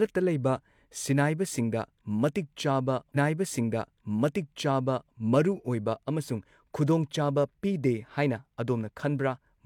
ꯚꯥꯔꯠꯇ ꯂꯩꯕ ꯁꯤꯟꯅꯥꯢꯕꯁꯤꯡꯗ ꯃꯇꯤꯛ ꯆꯥꯕ ꯃꯔꯨ ꯑꯣꯏꯕ ꯑꯃꯁꯨꯡ ꯈꯨꯗꯣꯡ ꯆꯥꯕ ꯄꯤꯗꯦ ꯍꯥꯏꯅ ꯑꯗꯣꯝꯅ ꯈꯟꯕ꯭ꯔꯥ